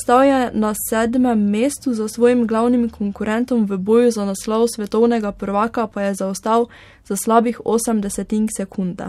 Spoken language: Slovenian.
Pristal je na sedmem mestu, za svojim glavnim konkurentom v boju za naslov svetovnega prvaka pa je zaostal za slabih osem desetink sekunde.